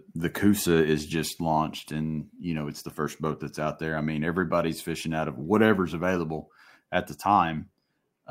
the Coosa is just launched and you know it's the first boat that's out there. I mean, everybody's fishing out of whatever's available at the time.